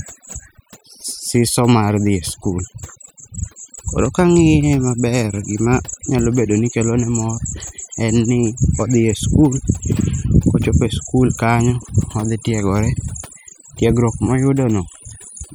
siso mar dhi e sikul. Koro kang'iye maber, gimanyalo bedo ni kelo ne mor en ni odhi e sikul, kochopo e sikul, odhi tiegore. Tiegruok moyudono